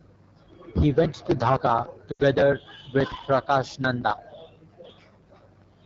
He went to dhaka together with Prakashananda.